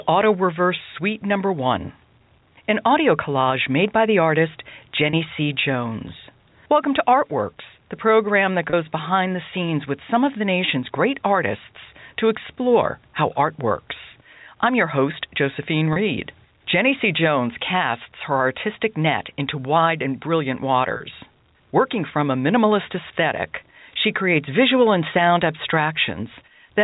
Auto Reverse Suite Number One, an audio collage made by the artist Jennie C. Jones. Welcome to Artworks, the program that goes behind the scenes with some of the nation's great artists to explore how art works. I'm your host, Josephine Reed. Jennie C. Jones casts her artistic net into wide and brilliant waters. Working from a minimalist aesthetic, she creates visual and sound abstractions that